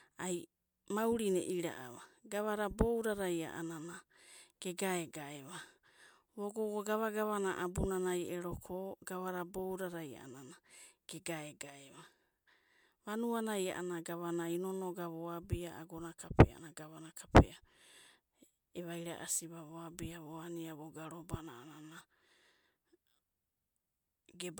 ai maurina e'ina'ava, gavada baidadai a'anana ge gae'gaeva, vo gogo gava gavana abunanai ero ko gavada gavadada ge gae'gae, vanuanai a'anana, gavana inonoga voabia agona kapea, gavana kapea evaira'asi vo ania vogana robana a'anana, gebana